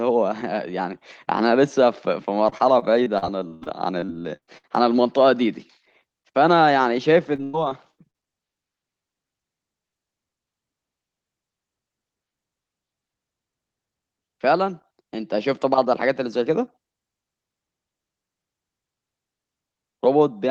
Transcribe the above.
هو يعني احنا لسه في في مرحله بعيده عن ال عن ال عن المنطقه دي دي فانا يعني شايف ان هو فعلا انت شفت بعض الحاجات اللي زي كده روبوت بيعمل